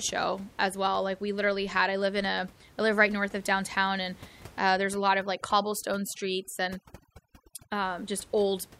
show as well. Like we literally had, I live in a, I live right north of downtown and uh, there's a lot of like cobblestone streets and um, just old